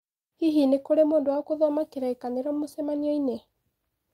Hihi nĩ kũrĩ mũndũ wa gũthoma kĩrĩkanĩro mũcemanio-inĩ.